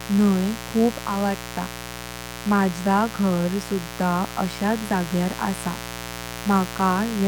न्हाई खूप आवडता मजा घर सुधा अश्यात जागयार असा। मका